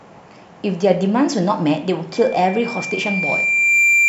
if their demands were not met they would kill every hostage on board